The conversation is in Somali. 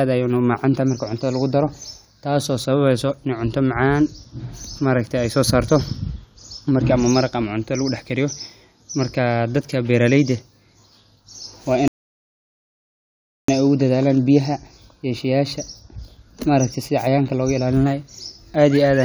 aad ayaa na uu macantaa marki cuntada lagu daro tasoo sababayso iin cunto macaan maa aragtay ay soo saarto marki ama maraq ama cunto lagu dhex kariyo markaa dadka beeraleyda waa inay u dedaallaan biyaha iyo sheeyasha maaragte sidi cayayaanka loga ilalin lahay aad iyo aad